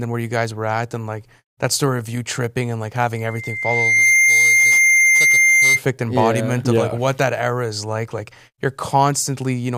and where you guys were at, and like that story of you tripping and like having everything fall over the floor is just such a perfect embodiment yeah, of yeah. like what that era is like. Like you're constantly, you know,